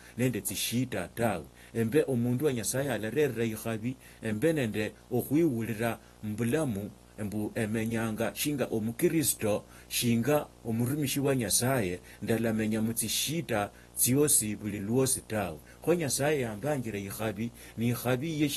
Nende tsishida tawe, emba omundu wa nyasaye orarera ikhabi embei nende okhuiriraa mubulamo mbu emenyanga shinga omukiristo shinga omotumishi wa nyasaye ndalamenya mutsishida tsosi bulilwasi tawe kho nyasaye ombanjile ikhabi ne khabi yiye